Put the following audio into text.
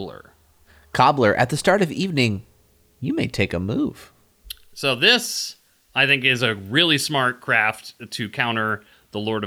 Cobbler. At the start of evening, you may take a move. So this, I think, is a really smart craft to counter the Lord of